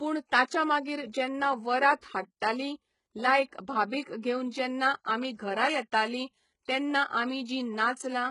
पूण ताच्या मागीर जेन्ना वरात हाडटालीं लायक भाभीक घेवन जेन्ना आमी घरा येतालीं, तेन्ना आमी जीं नाचलां